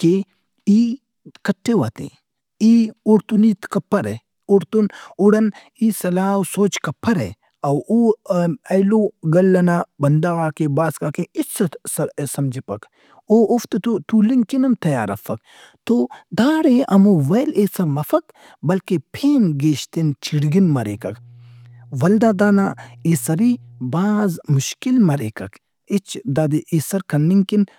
کہ ای کھٹِوہ تہِ۔ ای اوڑتُن ہیت کپرہ۔ اوڑتُن- اوڑان ای صلاح و سوج کپرہ اَو او آ- ایلو گل ئنا بندغاک ئے باسکاک ئے ہچ سد-سہ- سمجھپکک۔ او اوفتے تو تُولنگ کن ہم تیار افک۔ تو داڑے ہمو ویل ایسر مفک بلکہ پین گیشن چیڑگِن مریکک۔ ولدا دانا ایسری بھاز مشکل مریکک۔ ہچ دادے ایسر کننگ کن